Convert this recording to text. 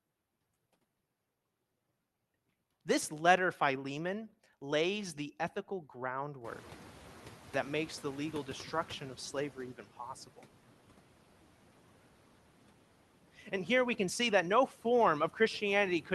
This letter, Philemon, lays the ethical groundwork that makes the legal destruction of slavery even possible. And here we can see that no form of Christianity could